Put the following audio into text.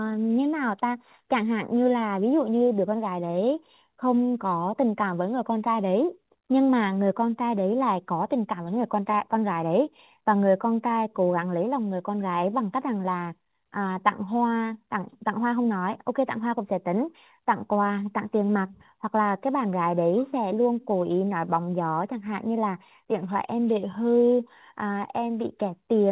như nào ta chẳng hạn như là ví dụ như đứa con gái đấy không có tình cảm với người con trai đấy nhưng mà người con trai đấy lại có tình cảm với người con trai con gái đấy và người con trai cố gắng lấy lòng người con gái bằng cách rằng là à, tặng hoa tặng tặng hoa không nói ok tặng hoa cũng sẽ tính tặng quà tặng tiền mặt hoặc là cái bạn gái đấy sẽ luôn cố ý nói bóng gió chẳng hạn như là điện thoại em bị hư à, em bị kẹt tiền